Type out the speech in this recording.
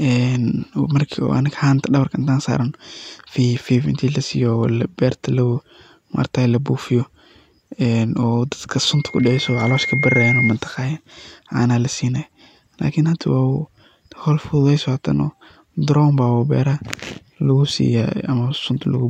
dhulka marki anaga ahan dabarka ini lasaro oo lalosha kabararayen oo canaha lasinaye. Lakin tani hada waa howl fududeys waa tan oo inu rob camal aya sunta lagu